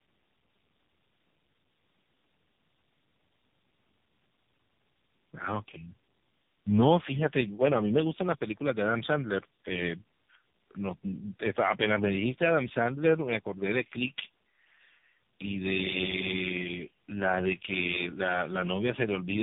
Ah, ok. No, fíjate, bueno, a mí me gustan las películas de Adam Sandler. Eh, no, está, apenas me dijiste Adam Sandler, me acordé de Click y de la de que la, la novia se le